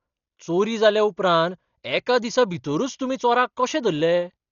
चोरी जाल्या उपरांत एका दिसा भितरूच तुमी चोरांक कशें धरलें?